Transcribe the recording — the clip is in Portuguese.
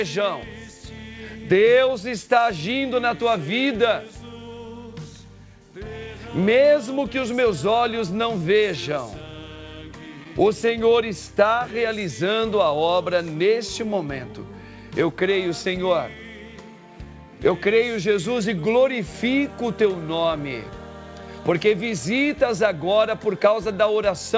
vejam, Deus está agindo na tua vida. Mesmo que os meus olhos não vejam, o Senhor está realizando a obra neste momento. Eu creio, Senhor. Eu creio, Jesus, e glorifico o teu nome porque visitas agora por causa da oração